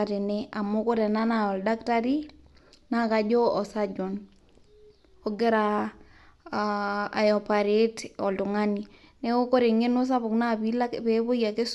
tene, amu ore ena naa oldakitari, naa kajo o surgeon ogira ae operate oltungani. neeku ore engeno sapuk naa pee epuoi ake